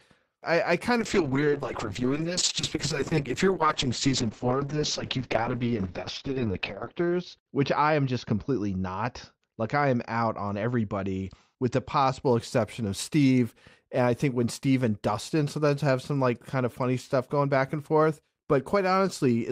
I, I kind of feel weird like reviewing this just because I think if you're watching season four of this, like you've got to be invested in the characters, which I am just completely not. Like I am out on everybody with the possible exception of Steve. And I think when Steve and Dustin sometimes have some like kind of funny stuff going back and forth. But quite honestly, it's